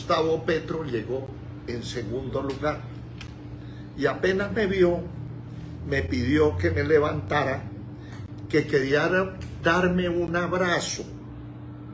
Gustavo Petro llegó en segundo lugar. Y apenas me vio, me pidió que me levantara, que quería darme un abrazo